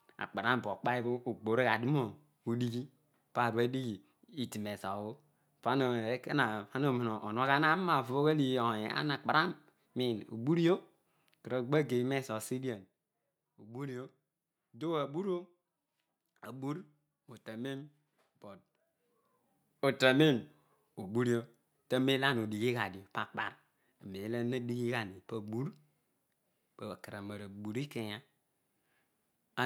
Akpoaran but kpai lo ogboru ghadio nodighi parobho adigiri idine zobho pana ekona onuuo nogha ernii navo ana kparan nin iburio koro gba keiu ezosa edian iburioh though abuur ah abuur non tanen but otanen obuurio tanen olo ana odighi gha dio pakpai anen olo ame dighi ghahi pa buur pakar anan abuur ikeya